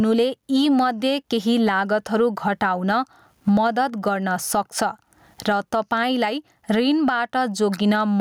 हुनुले यीमध्ये केही लागतहरू घटाउन मद्दत गर्न सक्छ र तपाईँलाई ऋणबाट जोगिन